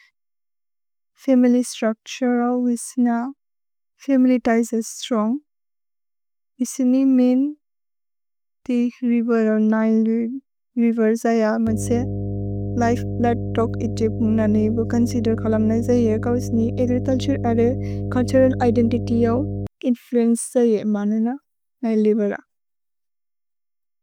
Family structure र उसिन, family ties are strong. उसिनि main, river or Nile river जयु, लिफे थत् तल्क् एग्य्प्त्, ननैबु चोन्सिदेर् चोलुम्निजे जयु, उस्नि agriculture are cultural identity influence जयु, निले रिवेर् र। मिस्नुल्, तुर्जिन्स्, रतदन्, host, rice, lentils, chickpeas, language of उसिन, अरबिच् लन्गुअगे, रमदन्, नमन्से होल्य् मोन्थ् जनय्, चेलेब्रतिओन् जयु।